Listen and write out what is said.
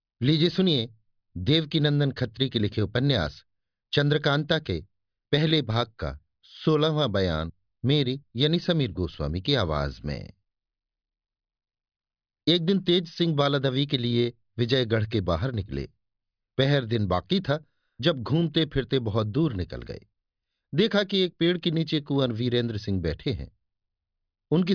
लीजिए सुनिए देवकीनंदन खत्री के लिखे उपन्यास चंद्रकांता के पहले भाग का सोलहवां बयान मेरी यानी समीर गोस्वामी की आवाज में एक दिन तेज सिंह बालादवी के लिए विजयगढ़ के बाहर निकले पहर दिन बाकी था जब घूमते फिरते बहुत दूर निकल गए देखा कि एक पेड़ के नीचे कुंवर वीरेंद्र सिंह बैठे हैं उनकी